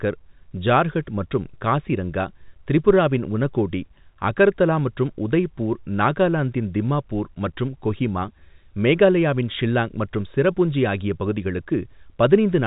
ஜார்ஹட் மற்றும் காசிரங்கா, திரிபுராவின் உனகோடி, அகர்தலா மற்றும் உதய்பூர், நாகாலாந்தின் திம்மாப்பூர் மற்றும் கொஹிமா, மேகாலயாவின் ஷில்லாங் மற்றும் சிரபுஞ்சி ஆகிய பகுதிகளுக்கு பதினைந்து